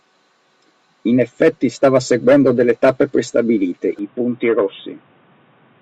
In effetti stava seguendo delle tappe prestabilite: i punti rossi.